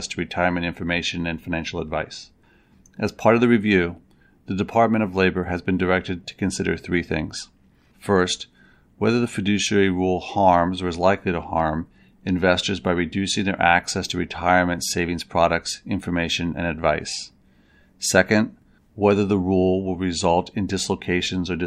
to retirement information and financial advice. As part of the review, the Department of Labor has been directed to consider three things. First, whether the fiduciary rule harms or is likely to harm investors by reducing their access to retirement savings products, information, and advice. Second, whether the rule will result in dislocations or